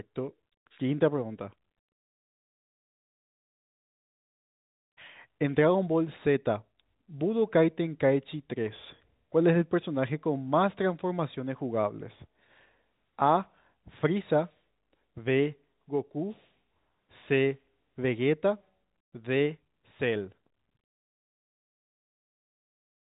Quinta pregunta. En Dragon Ball Z, Budokai Tenkaichi tres. ¿cuál es el personaje con más transformaciones jugables? A. Frieza. B. Goku. C. Vegeta. D. Cell.